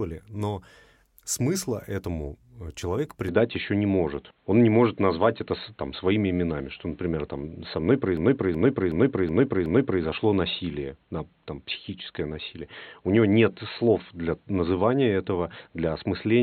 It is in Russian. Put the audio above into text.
но смысла этому Э, человек предать еще не может. Он не может назвать это там, своими именами, что, например, там, со мной произошло насилие, там, психическое насилие. У него нет слов для называния этого, для осмысления этого. Ну, психический аппарат еще